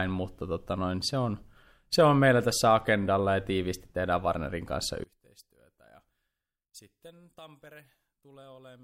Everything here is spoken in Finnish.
mutta tota, noin, se, on, se on meillä tässä agendalla ja tiiviisti tehdään Warnerin kanssa yhteistyötä. Ja sitten Tampere tulee olemaan